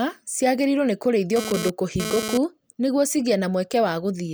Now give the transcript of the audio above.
cĩagĩrĩirwo nĩkũrĩithĩrio kũndũ kũhingũku nĩguo cigĩe na mweke wa gũthiĩ